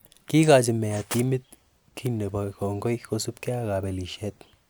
Kiigochi mayor timit kiiy nepo kongoi kosipkei ak kopelishet